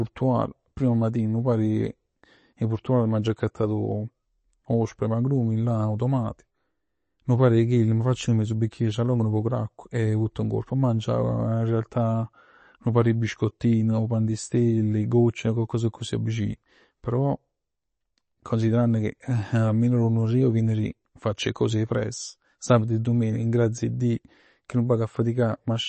purtuall, 'a prima matin nu par 'e purtruall. M'aggio accattato 'o spremiagrumi là, automatico. Nu par 'e chell, m' facc nu miezz bicchier, c'vott nu poc d'acqua e vott nguorp. Mo mangio, in realtà nu par 'e biscottini, 'o pan di stelle, 'e gocciole. Coccos accussì vicin. Però considerann che almeno da 'o lunedì 'o venerdì facc 'e cos 'e pressa. Sabato e domenica in grazia 'e Dij che nun vago a faticà,